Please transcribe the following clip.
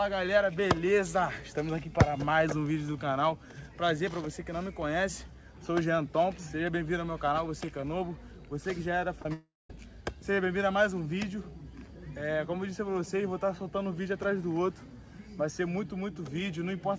galera, beleza? Estamos aqui para mais um vídeo do canal. Prazer para você que não me conhece, sou o Jean Thompson, seja bem-vindo ao meu canal, você que é novo, você que já é da família, seja bem-vindo a mais um vídeo. É, como eu disse pra vocês, vou estar soltando um vídeo atrás do outro. Vai ser muito, muito vídeo. Não importa